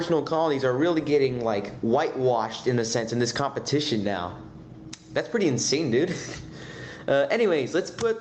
original colonies are really getting like whitewashed in a sense in this competition now. That's pretty insane, dude. uh, anyways, let's put